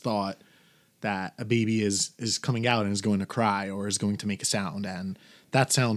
thought that a baby is is coming out and is going to cry or is going to make a sound and that sound